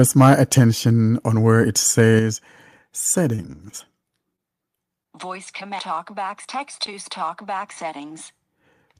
my attention on where it says Settings. Voice command TalkBack's text to TalkBack settings.